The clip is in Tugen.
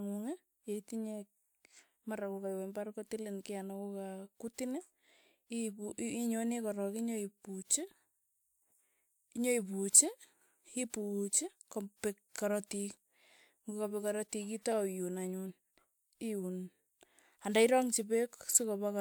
ng'ung, yetinye, mara kokaiwe imbar kotilin kiy anan ko ka kutin, iipu i- iinyoni korok inyoipuuch, inyoipuuch, ipuuch kopek korotik, kokapek korotik itau iun anyun, iun anda irongchi peek sokopa